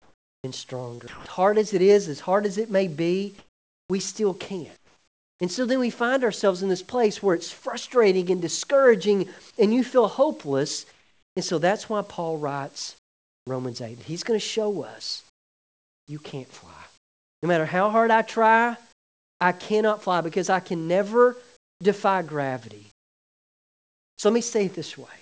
and stronger. As hard as it is, as hard as it may be, we still can't. And so then we find ourselves in this place where it's frustrating and discouraging and you feel hopeless. And so that's why Paul writes Romans 8. He's going to show us you can't fly. No matter how hard I try, I cannot fly because I can never defy gravity. So let me say it this way